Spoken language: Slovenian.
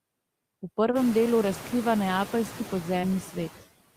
V prvem delu razkriva neapeljski podzemni svet.